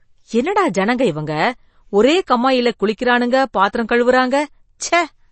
என்னடா ஜனங்க இவங்க, ஒரே கம்மாயிலயே குளிக்கறானுங்க, பாத்திரம் கழுவறாங்க, ச்ச.